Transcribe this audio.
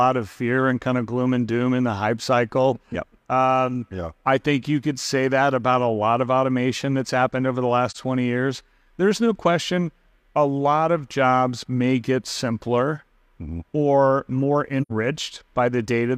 lot of fear and kind of gloom and doom in the hype cycle. Yep. Um, yeah. I think you could say that about a lot of automation that's happened over the last 20 years. There's no question a lot of jobs may get simpler mm-hmm. or more enriched by the data